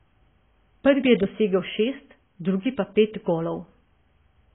Prvi je dosegel šest, drugi pa pet golov.